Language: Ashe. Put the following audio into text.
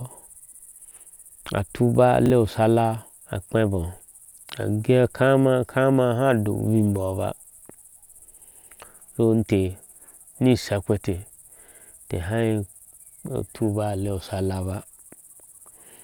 a tuba a leu salla a kpeboh age akama kama aha dokibimbo ba hu inteh ni shiekpehtɛ kɛ hai tuba lɛu salla ba